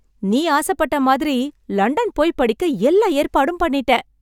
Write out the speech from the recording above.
நீ ஆச பட்டா மாதிரி லண்டன் போயி படிக்க எல்லா ஏற்பாடும் பண்ணிட்டேன்.